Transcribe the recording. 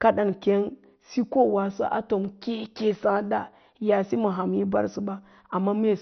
kaɗan keng sikoowaabo a tom keke sáádda yase ma hani yi mbarsəba, amma mee